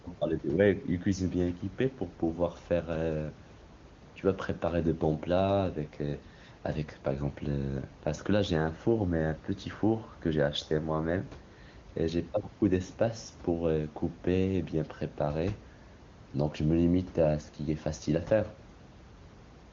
on parlait de- ouais, une cuisine bien équipée pour pouvoir faire, euh, tu vois, préparer de bons plats avec, euh, avec par exemple, euh, parce que là, j'ai un four, mais un petit four que j'ai acheté moi-même. Et j'ai pas beaucoup d'espace pour euh, couper et bien préparer. Donc je me limite à ce qui est facile à faire.